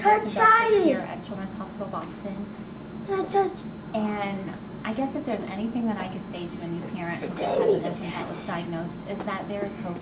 with some doctors here at Children's Hospital Boston. And I guess if there's anything that I could say to a new parent who just has an infant that was diagnosed, is that there is hope